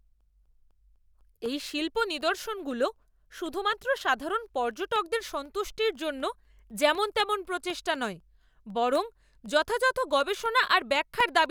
এই শিল্প নিদর্শনগুলো শুধুমাত্র সাধারণ পর্যটকদের সন্তুষ্টির জন্য যেমন তেমন প্রচেষ্টা নয়, বরং যথাযথ গবেষণা আর ব্যাখ্যার দাবি